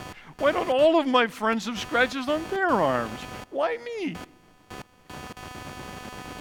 Why don't all of my friends have scratches on their arms? Why me?